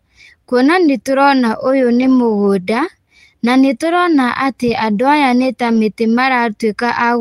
kuona nĩ tũrona ũyũ nĩ mũgũnda, na nĩ tũrona atĩ andũ aya nĩ ta mĩtĩ maratuĩka a